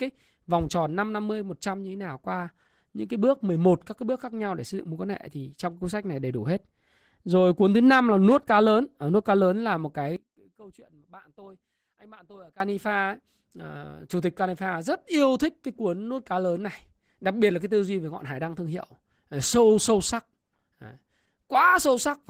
cái vòng tròn 5, 50, 100 như thế nào qua những cái bước 11 các cái bước khác nhau để xây dựng mối quan hệ thì trong cuốn sách này đầy đủ hết. Rồi cuốn thứ năm là nuốt cá lớn. Ở ờ, nuốt cá lớn là một cái, cái câu chuyện mà bạn tôi, anh bạn tôi ở Canifa, ấy, à, chủ tịch Canifa rất yêu thích cái cuốn nuốt cá lớn này. Đặc biệt là cái tư duy về ngọn hải đăng thương hiệu ờ, sâu sâu sắc quá sâu sắc và